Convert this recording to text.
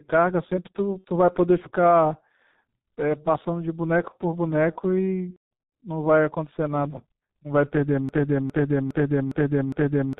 recarga. Sempre tu, tu vai poder ficar é, passando de boneco por boneco e não vai acontecer nada. Não vai perder